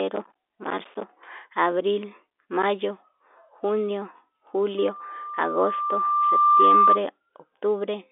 marzo, abril, mayo, junio, julio, agosto, septiembre, octubre,